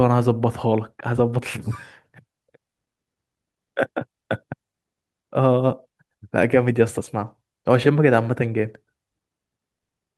له انا هظبطها لك هظبط لك. اه لا جامد يا اسطى اسمعه هو شم كده عامة جامد